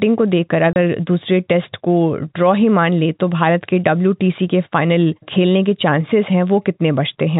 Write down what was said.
batting को देखकर अगर दूसरे टेस्ट को ड्रॉ ही मान ले तो भारत के डब्ल्यू के फाइनल खेलने के चांसेस हैं वो कितने बचते हैं